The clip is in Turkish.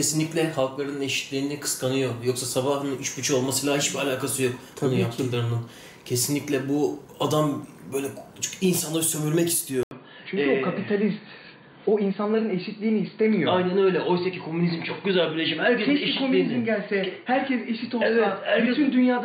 Kesinlikle halkların eşitliğini kıskanıyor. Yoksa sabahın üç buçu olmasıyla hiçbir alakası yok. Tabii bunu yaptıklarının. Kesinlikle bu adam böyle insanları sömürmek istiyor. Çünkü ee, o kapitalist. O insanların eşitliğini istemiyor. Aynen öyle. Oysa ki komünizm çok güzel bir rejim. Herkes Keşke komünizm gelse, herkes eşit olsa, evet, herkes... bütün dünyadaki